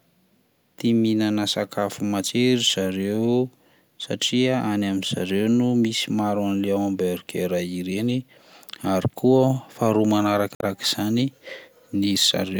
tia mihinana sakafo matsiro zareo satria any amin'ny zareo no misy maro ireo humburger ireny, ary koa faharoa manarakarak'izany, ny ry zareo